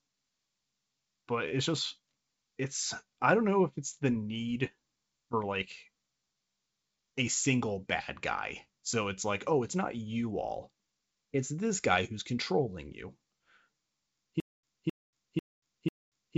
But it's just, it's I don't know if it's the need for like a single bad guy. So it's like, oh, it's not you all. It's this guy who's controlling you. He's